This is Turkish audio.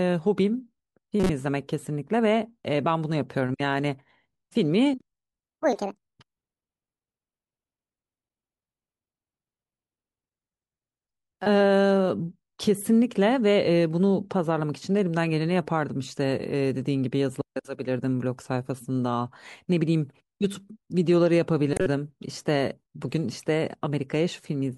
e, hobim film izlemek kesinlikle ve e, ben bunu yapıyorum. Yani filmi bu ülkede. Ee, kesinlikle ve e, bunu pazarlamak için de elimden geleni yapardım işte e, dediğin gibi yazılar yazabilirdim blog sayfasında ne bileyim YouTube videoları yapabilirdim İşte bugün işte Amerika'ya şu filmi